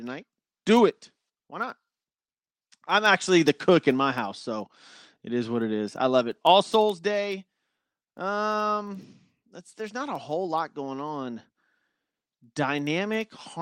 tonight. Do it. Why not? I'm actually the cook in my house, so it is what it is. I love it. All Souls Day. Um, that's there's not a whole lot going on. Dynamic